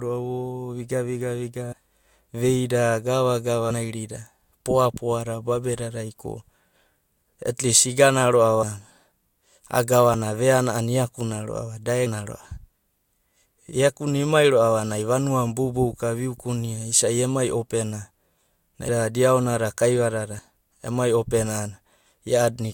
o vigai viga viga veida gavagava vivanairida vigana popapoada babedadau ko etlis igana ro'ava a'ana a'a gavana veana a'ana iakuna ro'ava da egana ro'ava. Iakuna imai ro'ava a'anai vanua boubouka viukunia isa'i emai opena naida diaonada kaivadada emai opena a'anai a'adina